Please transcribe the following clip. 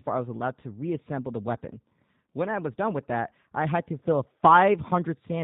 before I was allowed to reassemble the weapon. When I was done with that, I had to fill 500